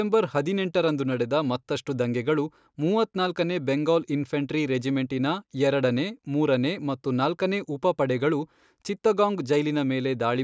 November ಹದಿನೆಂಟರಂದು ನಡೆದ ಮತ್ತಷ್ಟು ದಂಗೆಗಳು, ಮೂವತ್ನಾಲ್ಕನೇ ಬೆಂಗಾಲ್ ಇನ್ಫ಼ಂಟ್ರಿ ರೆಜಿಮೆಂಟಿನ ಎರಡನೇ, ಮೂರನೇ, ಮತ್ತು ನಾಲ್ಕನೇ ಉಪಪಡೆಗಳು ಚಿತ್ತಗಾಂಗ್ ಜೈಲಿನ ಮೇಲೆ ದಾಳಿ